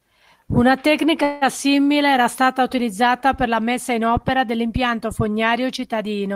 Una tecnica simile era stata utilizzata per la messa in opera dell'impianto fognario cittadino.